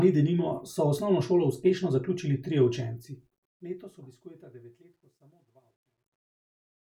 denimo so osnovno šolo uspešno zaključili trije učenci, letos obiskujeta devetletko samo dva učenca.